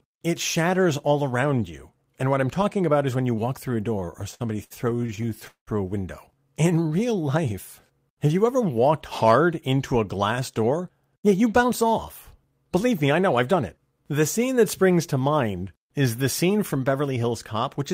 it shatters all around you. And what I'm talking about is when you walk through a door or somebody throws you through a window. In real life, have you ever walked hard into a glass door? Yeah, you bounce off. Believe me, I know, I've done it. The scene that springs to mind is the scene from Beverly Hills Cop, which